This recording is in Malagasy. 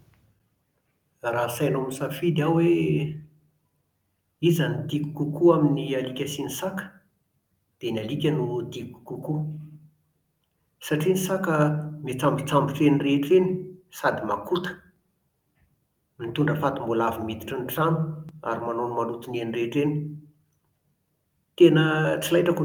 Raha asainao misafidy aho hoe iza no tiako kokoa amin'ny alika sy ny saka? Dia ny alika no tiako kokoa satria ny saka miantsambontsambotra eny rehetra eny sady makota mitondra fatim-boalavo miditry ny trano ary manao ny malotony eny rehetra eny. Tena tsy laitrako